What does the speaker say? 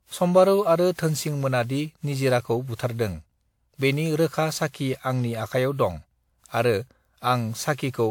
सम्बारू आरो धोनसिं मोनादि निजिराखौ बुथारदं बेनि रॊखा साखि आंनि आखायाव दं आरो आं साखिखौ